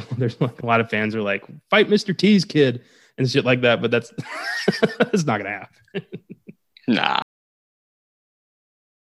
there's like a lot of fans are like fight Mr. T's kid and shit like that, but that's that's not going to happen. nah,